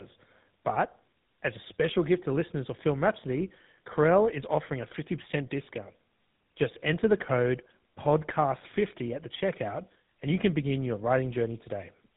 but as a special gift to listeners of Film Rhapsody, Karel is offering a 50% discount. Just enter the code PODCAST50 at the checkout and you can begin your writing journey today.